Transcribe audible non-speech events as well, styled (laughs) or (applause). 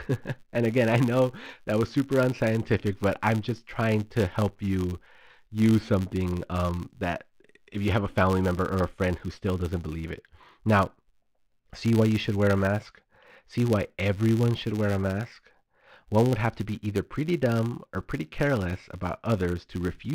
(laughs) and again, I know that was super unscientific, but I'm just trying to help you use something um, that if you have a family member or a friend who still doesn't believe it. Now, see why you should wear a mask? See why everyone should wear a mask? one would have to be either pretty dumb or pretty careless about others to refuse